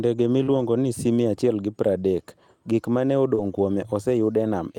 Ndege miluongo ni C-130: Gik ma ne odong' kuome oseyud e nam